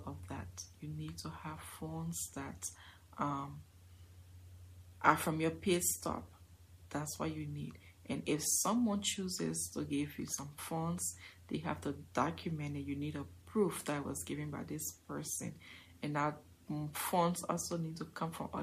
of that. You need to have funds that um, are from your pay stop. That's what you need. And if someone chooses to give you some funds, they have to document it. You need a proof that was given by this person. And that Funds also need to come from a